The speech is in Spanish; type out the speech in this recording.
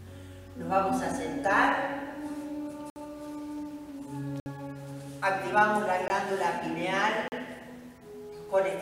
Nos vamos a sentar. Activamos la glándula pineal con esta